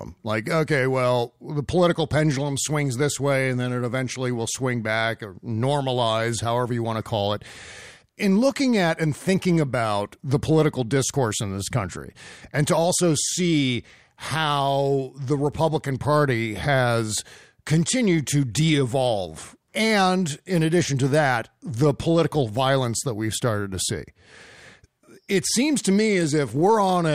Like, okay, well, the political pendulum swings this way and then it eventually will swing back or normalize, however you want to call it in looking at and thinking about the political discourse in this country and to also see how the Republican Party has continued to de evolve. And in addition to that, the political violence that we've started to see. It seems to me as if we're on